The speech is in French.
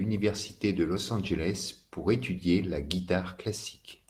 l'université de Los Angeles pour étudier la guitare classique.